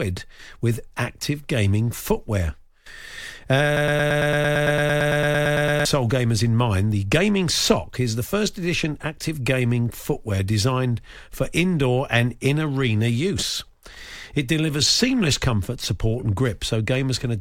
quid with active gaming footwear. Uh, console gamers in mind, the Gaming Sock is the first edition active gaming footwear designed for indoor and in arena use. It delivers seamless comfort, support, and grip, so gamers can